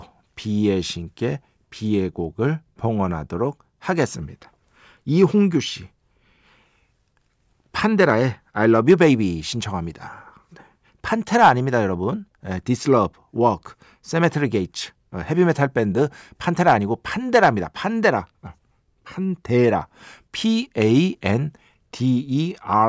비의 신께 비의 곡을 봉헌하도록 하겠습니다. 이홍규 씨 판데라의 I Love You Baby 신청합니다. 네, 판테라 아닙니다 여러분. 디슬럽, 워크, 세메트리 게이츠 어, 헤비메탈 밴드 판테라 아니고 판데라입니다. 판데라. 어, 판데라. P-A-N-D-E-R-A입니다.